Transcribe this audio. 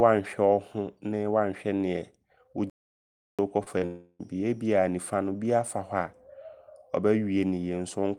wanhwɛ wo ho ne wanhwɛ neɛ wogyedi nso wokɔfa bi. Ebia ne nifa no biaa fa hɔ a ɔbɛwie ne yie. Nso wo